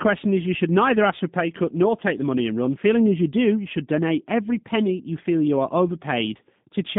question is you should neither ask for a pay cut nor take the money and run. Feeling as you do, you should donate every penny you feel you are overpaid to